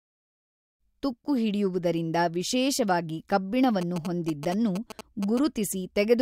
ಬಾಹ್ಯವಸ್ತುವನ್ನು, ತುಕ್ಕು ಹಿಡಿಯುವುದರಿಂದ ವಿಶೇಷವಾಗಿ ಕಬ್ಬಿಣವನ್ನು ಹೊಂದಿದ್ದನ್ನು, ಗುರುತಿಸಿ